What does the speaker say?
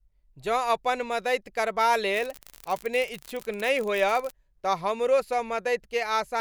जँ अपन मदति करबालेल अपने इच्छुक नहि होयब तँ हमरोसँ मदतिके आशा